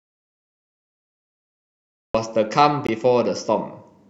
was the calm before the storm